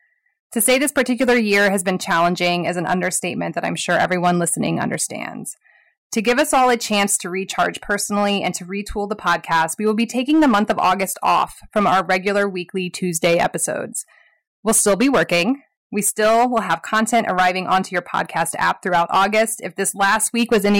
To say this particular year has been challenging is an understatement that I'm sure everyone listening understands. To give us all a chance to recharge personally and to retool the podcast, we will be taking the month of August off from our regular weekly Tuesday episodes. We'll still be working, we still will have content arriving onto your podcast app throughout August. If this last week was any